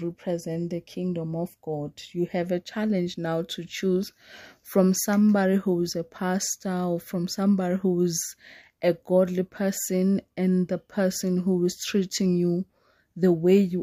represent the kingdom of God. You have a challenge now to choose from somebody who is a pastor or from somebody who is a godly person and the person who is treating you the way you